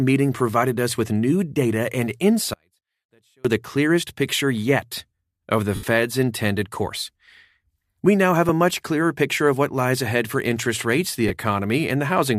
meeting provided us with new data and insights the clearest picture yet of the Fed's intended course. We now have a much clearer picture of what lies ahead for interest rates, the economy, and the housing